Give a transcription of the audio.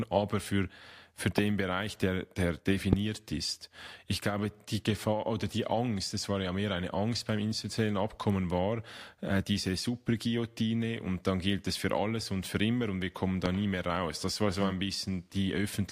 aber für, für den Bereich, der, der definiert ist. Ich glaube, die Gefahr oder die Angst, das war ja mehr eine Angst beim institutionellen Abkommen, war äh, diese Superguillotine und dann gilt es für alles und für immer und wir kommen da nie mehr raus. Das war so ein bisschen die öffentliche